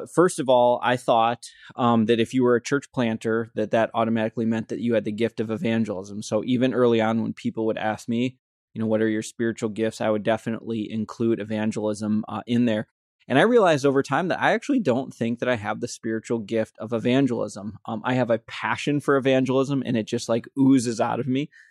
first of all, I thought um, that if you were a church planter, that that automatically meant that you had the gift of evangelism. So even early on, when people would ask me, you know, what are your spiritual gifts? I would definitely include evangelism uh, in there. And I realized over time that I actually don't think that I have the spiritual gift of evangelism. Um, I have a passion for evangelism, and it just like oozes out of me